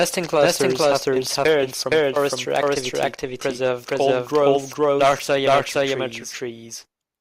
Nesting clusters have been spared from forestry activity to preserve old-growth, large diameter trees.